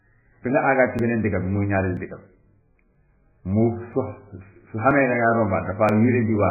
ba nga àggaat si beneen dëkk bi muy ñaareelu dëkk bi, mu fo- su su xamee ne dangaa rombaat dafa wiire ji waat